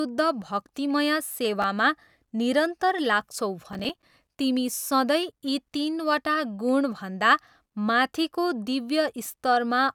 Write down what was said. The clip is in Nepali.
शुद्ध भक्तिमय सेवामा निरन्तर लाग्छौ भने तिमी सधैँ यी तिनवटा गुणभन्दा माथिको दिव्य स्तरमा